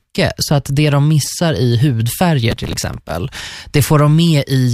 mycket så att det de missar i hudfärger till exempel, det får de med i